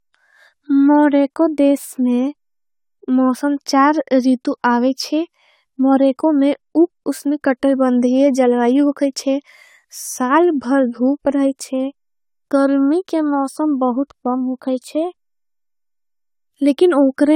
मौरेको देश में मौसम चार रितु आवेच्छे। मौरेको में उप उसने कटरी बन दिये। जलवाई होखेच्छे साल भर धूप रहेच्छे। गर्मी के मौसम बहुत कॉम होखेच्छे लेकिन। ओकरे